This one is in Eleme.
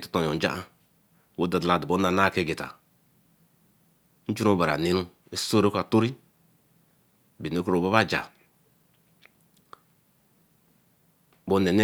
intentenya in jia ah wo dodo aly wo nana key geta e churey obari neru so can torri benu anu ebabaja bo onene